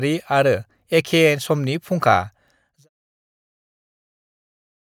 आरो एखे समनि फुंखा, जाय कारक'टा राजखान्थियाव